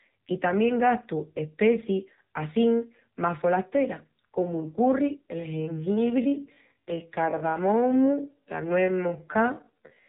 I tamién gastu especis assín más folasteras comu'l curri, el gengibri, el cardamomu, la nués moscá...